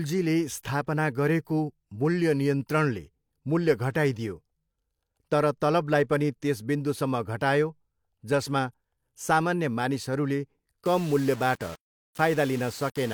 खिलजीले स्थापना गरेको मूल्य नियन्त्रणले मूल्य घटाइदियो, तर तलबलाई पनि त्यस बिन्दुसम्म घटायो जसमा सामान्य मानिसहरूले कम मूल्यबाट फाइदा लिन सकेनन्।